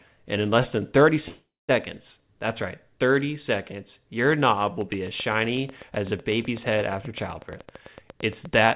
And in less than 30 seconds, that's right, 30 seconds, your knob will be as shiny as a baby's head after childbirth. It's that